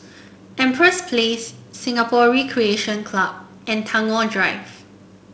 Empress Place Singapore Recreation Club and Tagore Drive